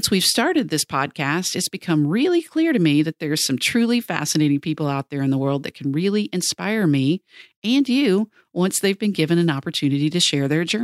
we've started this podcast, it's become really clear to me that there's some truly fascinating people out there in the world that can really inspire me and you once they've been given an opportunity to share their